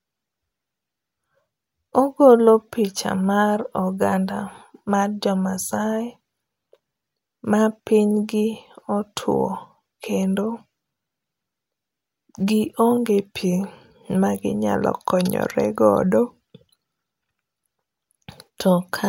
ogolo picha mar oganda mar jo Maasai ma piny gi otuo kendo gi onge pi ma ginyalo konyore godo. To